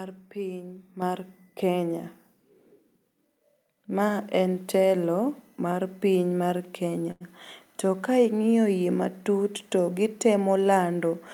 piny mar Kenya. Ma en telo mar piny mar Kenya. To ka ing'iyo iye matut to gitemo lando